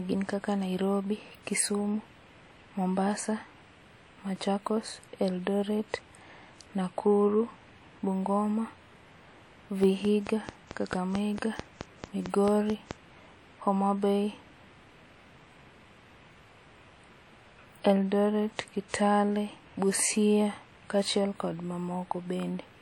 gin kaka Nairobi, Kisumu, Mombasa, Machakos, Eldoret, Nakuru, Bungoma, Vihiga, Kakamega, Migori, Homa Bay Eldoret, Kitale, Busia, kachiel kod mamoko bende